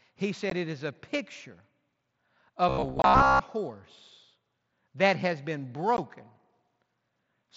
He said it is a picture of a wild horse that has been broken